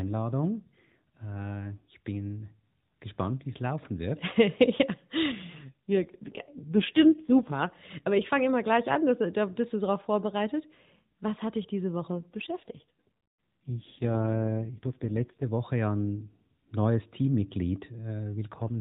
Einladung. Äh, ich bin gespannt, wie es laufen wird. ja. Jörg, bestimmt super. Aber ich fange immer gleich an, das, da bist du darauf vorbereitet. Was hat dich diese Woche beschäftigt? Ich, äh, ich durfte letzte Woche ja ein neues Teammitglied äh, willkommen